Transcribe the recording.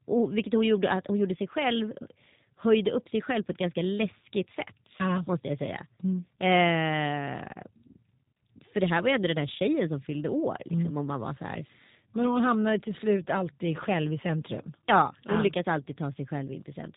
och vilket hon gjorde att hon gjorde sig själv höjde upp sig själv på ett ganska läskigt sätt. Ah. Måste jag säga. Mm. Eh, för det här var ju ändå den här tjejen som fyllde år. Liksom, mm. och man var så här, men hon hamnade till slut alltid själv i centrum. Ja, hon ja. lyckas alltid ta sig själv in till centrum.